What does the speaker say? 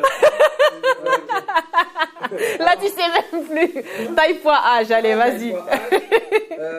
Là, tu sais même plus. Taille poids âge, allez, vas-y.